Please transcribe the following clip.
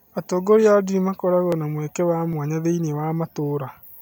Atongoria a ndini makoragwo na mweke wa mwanya thĩinĩ wa matũũra.